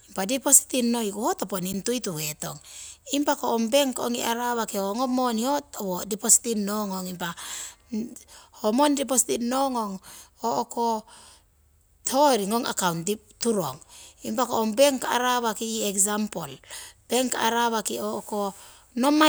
Impa dipositi ngoiku ho toponining tuituhetong, impako ong bank arawa ki ho ngong moni ho owo depositing ngon nong ho hoyori ngong accountu turong. Impa ko ong bank arawa ki eksamporo, nommai